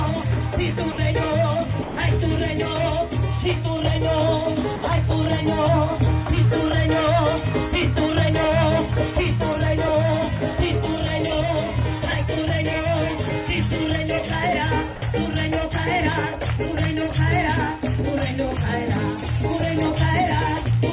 tu reino caerá, tu reino caerá, tu reino caerá, tu reino caerá, tu